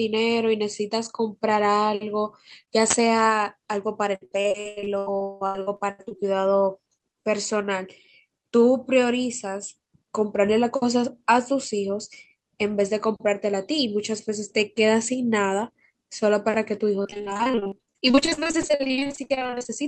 dinero y necesitas comprar algo, ya sea algo para el pelo, algo para tu cuidado personal, tú priorizas comprarle las cosas a tus hijos en vez de comprártela a ti. Y muchas veces te quedas sin nada solo para que tu hijo tenga algo. Y muchas veces el niño ni siquiera lo necesita,